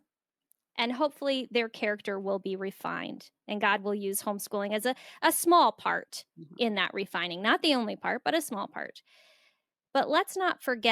and hopefully their character will be refined and god will use homeschooling as a, a small part mm-hmm. in that refining not the only part but a small part but let's not forget